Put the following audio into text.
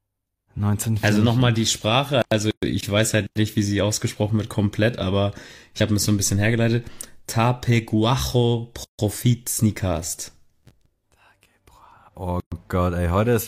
1940. Also nochmal die Sprache, also ich weiß halt nicht, wie sie ausgesprochen wird komplett, aber ich habe mir so ein bisschen hergeleitet. Tapeguajo Profit Sneakast. Oh Gott, ey, heute ist